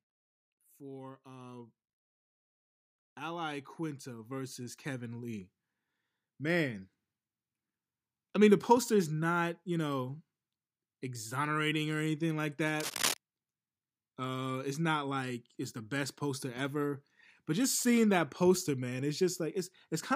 for uh Al Iaquinta versus Kevin Lee. Man, I mean, the poster is not, you know, exonerating or anything like that. Uh, it's not like it's the best poster ever, but just seeing that poster, man, it's just like it's it's kind